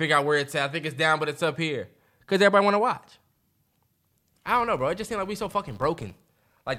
figure out where it's at. I think it's down, but it's up here because everybody want to watch. I don't know, bro. It just seems like we so fucking broken. Like